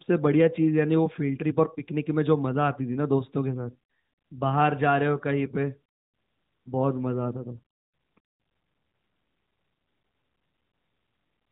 बढ़िया चीज यानी वो फील्ड ट्रिप और पिकनिक में जो मजा आती थी ना दोस्तों के साथ बाहर जा रहे हो कहीं पे बहुत मजा आता था